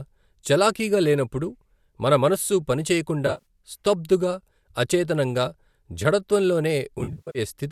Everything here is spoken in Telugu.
చలాకీగా లేనప్పుడు మన మనస్సు పనిచేయకుండా స్తబ్ధుగా అచేతనంగా జడత్వంలోనే ఉండిపోయే